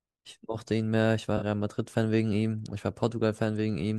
Ich mochte ihn mehr. Ich war Real Madrid-Fan wegen ihm. Ich war Portugal-Fan wegen ihm.